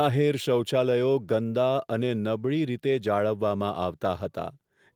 જાહેર શૌચાલયો ગંદા અને નબળી રીતે જાળવવામાં આવતા હતા,